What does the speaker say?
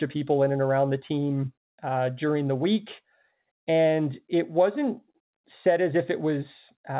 of people in and around the team uh, during the week, and it wasn't said as if it was.